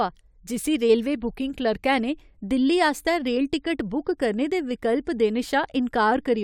जिस्सी railway booking क्लर्कै ने दिल्ली आस्तै रेल टिकट बुक करने दे विकल्प देने शा इन्कार करी